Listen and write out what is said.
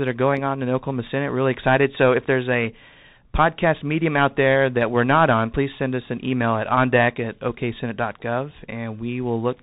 that are going on in Oklahoma Senate. Really excited. So if there's a podcast medium out there that we're not on, please send us an email at ondeck at oksenate.gov, and we will look